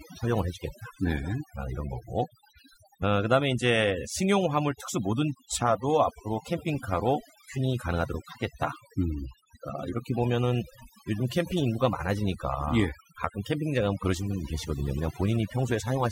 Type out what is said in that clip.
허용을 해주겠다. 네. 어, 이런 거고. 어, 그다음에 이제 승용 화물 특수 모든 차도 앞으로 캠핑카로 튜닝이 가능하도록 하겠다. 음. 그 이렇게 보면은 요즘 캠핑 인구가 많아지니까 예. 가끔 캠핑장 가 그러신 분 계시거든요. 그냥 본인이 평소에